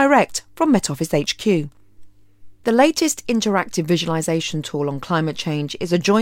direct from Met Office HQ. The latest interactive visualisation tool on climate change is a joint